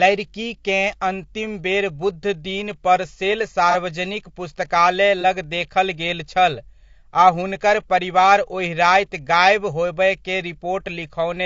लड़िकीकेँ अन्तिम बेर बुध दिन परसेल सार्वजनिक पुस्तकालय लग देखल गेल छल आ हुनकर परिवार ओहि राति गाएब होबयके रिपोट लिखओने